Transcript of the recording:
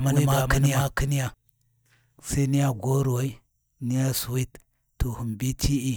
we ba mani ma khiniya, sai niya goruwai niya Sweet to hin bi ci’i,